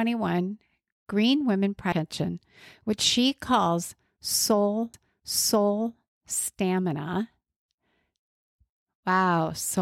2021 Green Women Project intention, which she calls soul stamina. Wow, soul